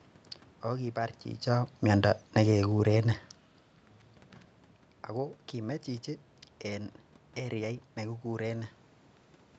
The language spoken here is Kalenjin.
ago kibar chichon miondo nekeguren nee, ago kime chichi en eriait ne kikuren nee.